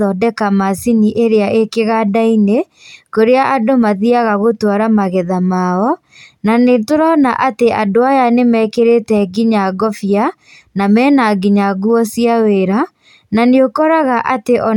gũthondeka macini ĩrĩa ĩ kĩgandainĩ, kũrĩa andũ mathiaga gũtwara magetha mao, na nĩtũrona atĩ andũ aya nĩmekĩrĩte nginya ngobia, na mena nginya nguo cia wĩra, na nĩũkoraga atĩ